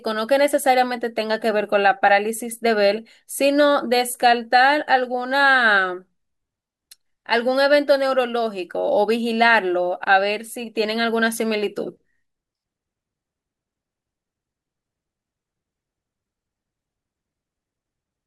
no que necesariamente tenga que ver con la parálisis de Bell, sino descartar alguna, algún evento neurológico o vigilarlo a ver si tienen alguna similitud.